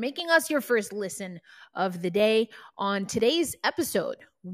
making us your first listen of the day. On today's episode,